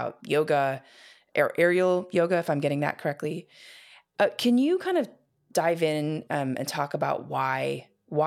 yoga or aerial yoga, if I'm getting that correctly. Uh, can you kind of dive in um, and talk about why? Why